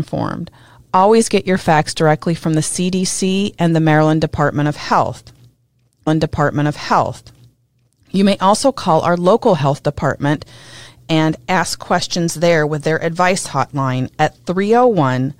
informed. Always get your facts directly from the CDC and the Maryland Department of Health. You may also call our local health department and ask questions there with their advice hotline at 301